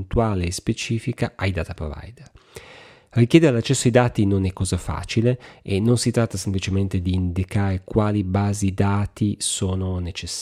puntuale e specifica ai data provider. Richiedere l'accesso ai dati non è cosa facile e non si tratta semplicemente di indicare quali basi dati sono necessarie.